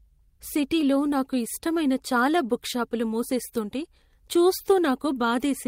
సిటీలో నాకు ఇష్టమైన చాలా బుక్ షాపులు మూసేస్తుంటే చూస్తూ నాకు బాధేసింది.